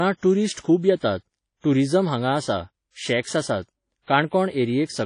tourist खूब येतात, tourism हांगा आसा, शॅक्स आसात, काणकोण एरियेक